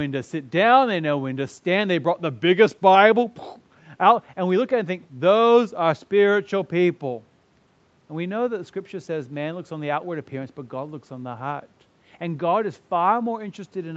when to sit down, they know when to stand. They brought the biggest Bible out, and we look at it and think, those are spiritual people. And we know that the scripture says man looks on the outward appearance, but God looks on the heart. And God is far more interested in